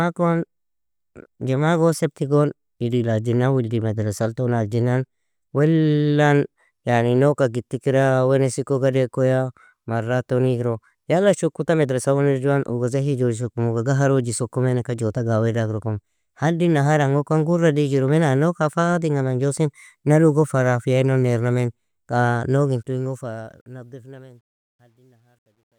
kon_ jamaa gon, sebti gon, idi lagjina wlid madrasalton agjinan, wellan yani noug ka gitkira, wenesiko, gadeko yaa, maraton igro yala shu kuta madrasa uwanil juan, uga zahijoshkomi, uga gaharojisokomen eka, jotaga awedagrokome, haddi nahar angokan gurra dijiru mina? Noug ha fadinga menjosin, nalu gon fa afiya ino nernamen, nougin tu ingon fa nadifnamen, haddi nahar ka ju